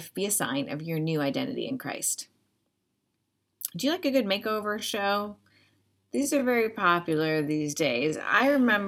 be a sign of your new identity in Christ. Do you like a good makeover show? These are very popular these days. I remember